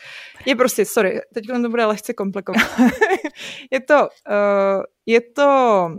je prostě, sorry, teď to bude lehce komplikovaný. je to, uh, je to